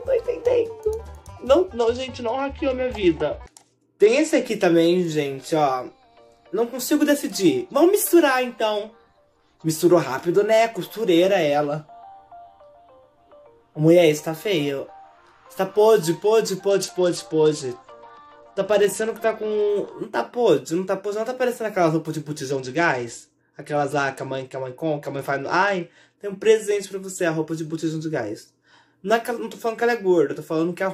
tô entendendo. Não, não, gente, não hackeou minha vida. Tem esse aqui também, gente, ó. Não consigo decidir. Vamos misturar, então. Misturou rápido, né? Costureira ela. Mulher, isso tá feio. Está pode pode pode pode pode Tá parecendo que tá com... Tá não tá pode não tá pode Não tá parecendo aquelas roupas de botijão de gás? Aquelas lá que a mãe, que a mãe com, que a mãe faz... Ai, tem um presente pra você, a roupa de botijão de gás. Não, é, não tô falando que ela é gorda, tô falando que a